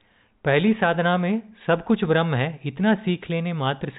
पहली साधना में सब कुछ ब्रह्म है इतना सीख लेने मात्र से